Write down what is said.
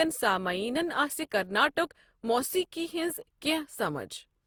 سامعیٖنَن آسہِ کرناٹک موسیقی ہنٛز کینٛہہ سَمَجھ۔